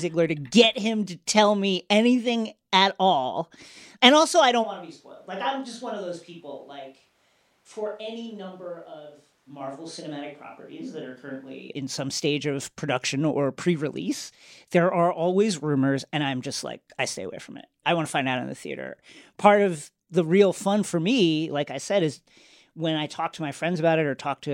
Ziglar to get him to tell me anything at all. And also, I don't want to be spoiled. Like, I'm just one of those people, like, for any number of Marvel cinematic properties that are currently in some stage of production or pre release, there are always rumors, and I'm just like, I stay away from it. I want to find out in the theater. Part of the real fun for me, like I said, is when I talk to my friends about it or talk